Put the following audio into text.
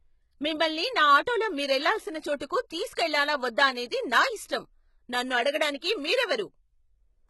మిమ్మల్ని నా ఆటోలో మీరెళ్ళాల్సిన చోటుకు తీసుకెళ్లాలా వద్దా అనేది నా ఇష్టం. నన్ను అడగడానికి మీరెవరు?